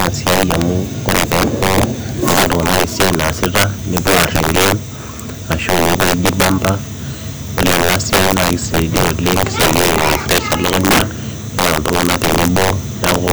ena siai amu kore peeku idipa iltung'anak esiai naasita nepuo aara engeem ashua nepuo aijibamba yiolo ena siai naa keisaidia oleng keisaidia airefresh elukunya neyau iltung'anak tenebo neeku